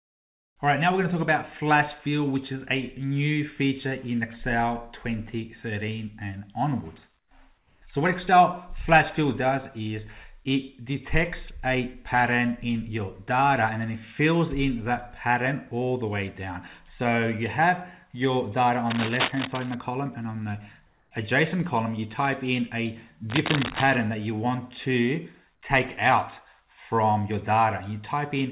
All right, now we're going to talk about Flash Fill, which is a new feature in Excel 2013 and onwards. So what Excel Flash Fill does is it detects a pattern in your data and then it fills in that pattern all the way down. So you have your data on the left-hand side in the column and on the adjacent column, you type in a different pattern that you want to take out from your data. You type in